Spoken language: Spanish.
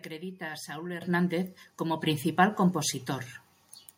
acredita a Saúl Hernández como principal compositor.